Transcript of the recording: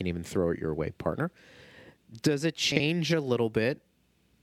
even throw it your way partner does it change a little bit